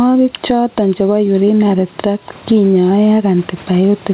Mnyanuaigik choton chebo Urinary tract kinyae ak antibiotics